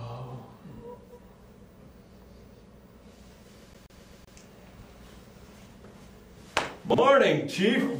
Morning, Chief.